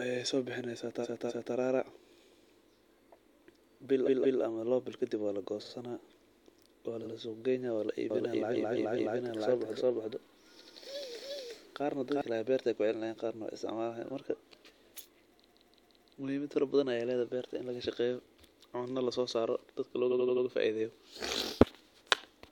ay soo bixinaysa tararac biil ama lawa biil kadib waa lagosana waa lasogoyna waa laa ibina lacqat kasobaxdo qaar dadkilaha berta ay kucilinayan qaar na way isticmalayan marka muhimit farabadhan ay laydhay berta in laqashaqeyo cuno lasosaro dadka laoqufaidheyo.